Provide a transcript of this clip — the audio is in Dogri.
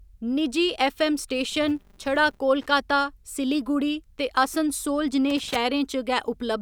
निजी ऐफ्फ. ऐम्म. स्टेशन छड़ा कोलकाता, सिलीगुड़ी ते आसनसोल जनेह शैह्‌‌‌रें च गै उपलब्ध